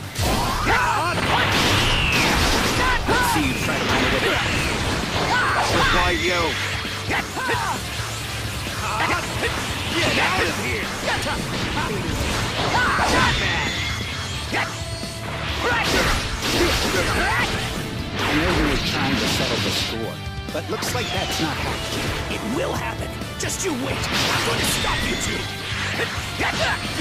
you? Yes! Yes! Get out of here! Get up! Batman! I know we were trying to settle the score, but looks like that's not happening. It will happen. Just you wait. I'm going to stop you Get